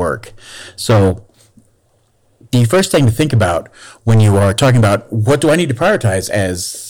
work. So, the first thing to think about when you are talking about what do I need to prioritize as